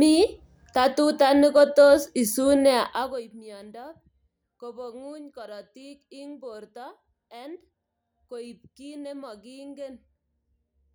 tatutanik ko tos isun nea akoip miondop koponguny korotik ing porto and koip ki ne makingen